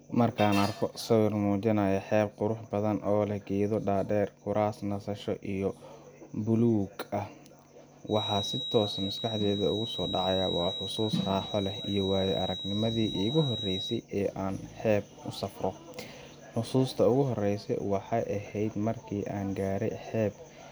Marakan arko sawir mujinayo heeb qurux badan oo leh gedo dadeer kuras masasho iyo blue ah waxa si toss ah maskaxdeyda kusodeceysa xusus iyo wayo aragnimadi igujoreysay oo an hib usafro hususta oguhoreyso waxay ehed marki an garey heeb